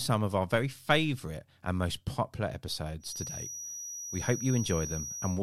some of our very favourite and most popular episodes to date. We hope you enjoy them, and we'll